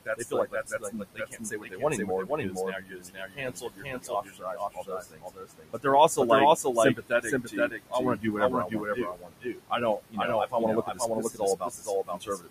they feel like that's like like that's they can't say what they want anymore because now you're going to get canceled, you're going to be ostracized, all those things. But they're also like sympathetic to I want to do whatever I want to do. I don't, you know, if I want to look at this this is all about this conservative